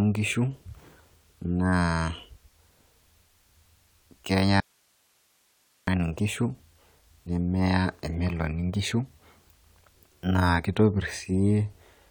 nkishu naa enduran nkishu nemeya emeloni nkishu naa kitopirr sii